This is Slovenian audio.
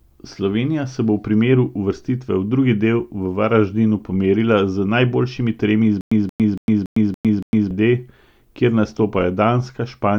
Slovenija se bo v primeru uvrstitve v drugi del v Varaždinu pomerila z najboljšimi tremi D, kjer nastopajo Danska, Španija,